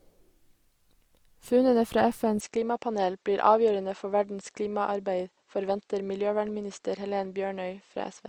Funnene fra FNs klimapanel blir avgjørende for verdens klimaarbeid, forventer miljøvernminister Helen Bjørnøy fra SV.